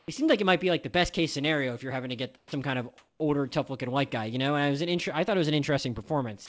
it seemed like it might be like the best case scenario if you're having to get some kind of older, tough looking white guy, you know. And I was an inter- I thought it was an interesting performance,